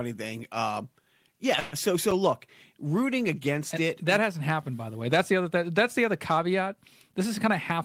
thing. Um, yeah. So so look, rooting against and it. That hasn't happened, by the way. That's the other. That, that's the other caveat. This is kind of half